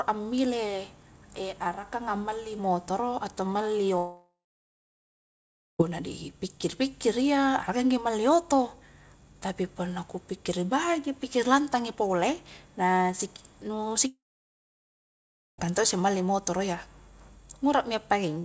ammile arakaga malli motoro atau malli punna dipikkiri-pikkiri iya arakangi malli oto, tapi punna kupikkiri bajiki kupikkiri lantangi pole nah nu sikiddiji araka tossengi malli motoro iya, ngura mia pakunjo,